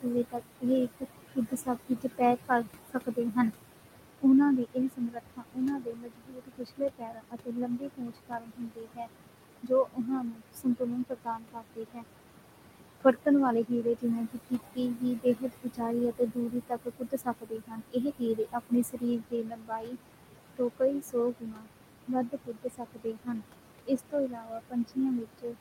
تک کُد سکدے ہَن۔ انہاں دی سمرتھا انہاں دی مضبوط پچھلے پیر اتے لمبی پُچھ کرکے ہُندی ہے۔ جو انہاں نوں سنتُلن پردان کردی ہے۔ فُدک والے کیڑے جیویں ٹِڈی وی بہت اُچیاں تے دُوری تک کُد سکدے ہَن۔ ایہ کیڑے اپنے شریر دی لمبائی توں کئی سو واری ودھ کُد سکدے ہَن۔ اس توں علاوہ پنچھی ہن وچ